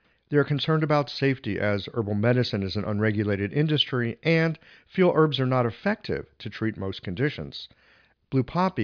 They are concerned about safety as herbal medicine is an unregulated industry and feel herbs are not effective to treat most conditions. Blue Poppy